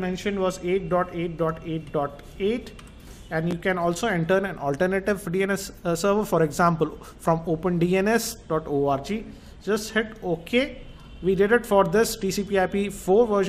mentioned, was 8.8.8.8 .8 .8 and you can also enter an alternative DNS uh, server, for example, from opendns.org. Just hit OK we did it for this TCP IP 4 version.